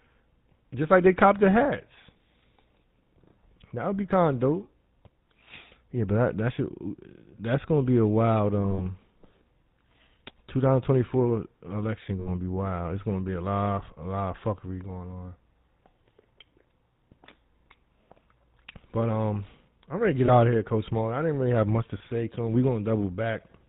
just like they cop the hats. That would be kind of dope. Yeah, but I, that should that's gonna be a wild um. 2024 election gonna be wild. It's gonna be a lot, of, a lot of fuckery going on. But um, I'm ready to get out of here, Coach Mo. I didn't really have much to say to him. We gonna double back